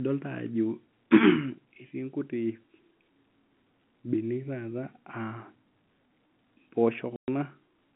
kidolta ajo etii nkuti benek taata aa mpoosho kuna